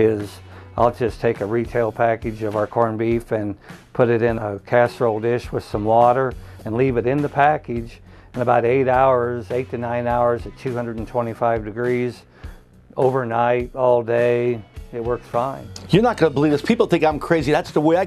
is I'll just take a retail package of our corned beef and put it in a casserole dish with some water and leave it in the package. In about eight hours, eight to nine hours at 225 degrees, overnight, all day, it works fine. You're not going to believe this. People think I'm crazy. That's the way I